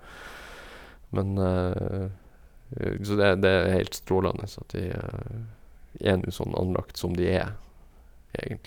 men Så det det er heilt strålende at de er nu sånn anlagt som de er, egentlig.